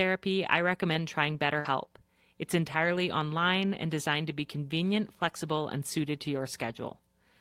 therapy, I recommend trying BetterHelp. It's entirely online and designed to be convenient, flexible, and suited to your schedule.